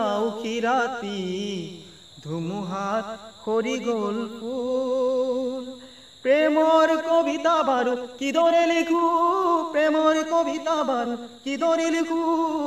খিরাতি ধুমুহাত করি গোল ফুল প্রেমর কবিতা বারু কি দরে লিখু প্রেমর কবিতা বারু কি দরে লিখু